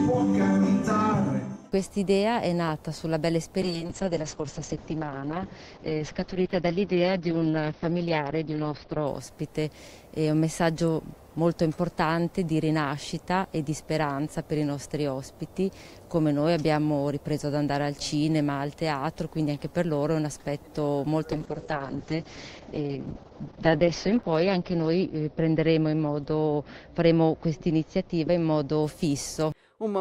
può cantare. Quest'idea è nata sulla bella esperienza della scorsa settimana, eh, scaturita dall'idea di un familiare, di un nostro ospite. È un messaggio molto importante di rinascita e di speranza per i nostri ospiti, come noi abbiamo ripreso ad andare al cinema, al teatro, quindi anche per loro è un aspetto molto importante. E da adesso in poi anche noi eh, modo, faremo questa iniziativa in modo fisso. Un